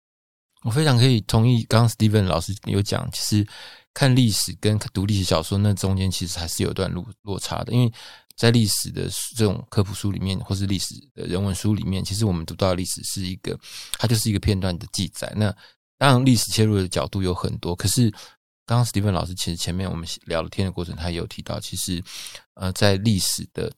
我非常可以同意，刚 Steven 老师有讲，其实看历史跟读历史小说那中间其实还是有段落落差的，因为。在历史的这种科普书里面，或是历史的人文书里面，其实我们读到历史是一个，它就是一个片段的记载。那当然，历史切入的角度有很多。可是，刚刚史蒂芬老师其实前面我们聊了天的过程，他也有提到，其实呃，在历史的，